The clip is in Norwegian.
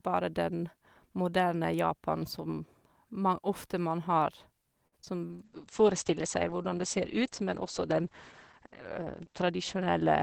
bare den moderne Japan som mang ofte man har som forestille seg hvordan det ser ut, men også den tradisjonelle